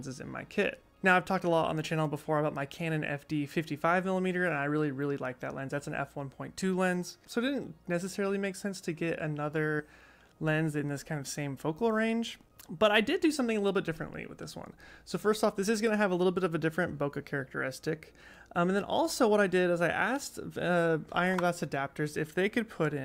lenses in my kit. Now, I've talked a lot on the channel before about my Canon FD 55mm, and I really, really like that lens. That's an f1.2 lens, so it didn't necessarily make sense to get another lens in this kind of same focal range. But I did do something a little bit differently with this one. So first off, this is going to have a little bit of a different bokeh characteristic. Um, and then also what I did is I asked uh, Glass adapters if they could put